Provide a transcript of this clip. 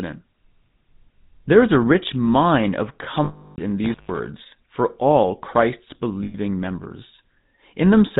There is a rich mine of comfort in these words for all Christ's believing members. In